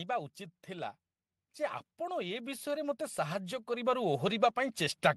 ଉଚିତ ଥିଲା ଯେ ଆପଣ ଏ ବିଷୟରେ ମୋତେ ସାହାଯ୍ୟ କରିବାରୁ ଓହରିବା ପାଇଁ ଚେଷ୍ଟା